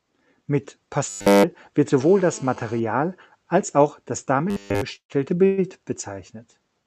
Mit "Pastell" wird sowohl das Material als auch das damit hergestellte Bild bezeichnet.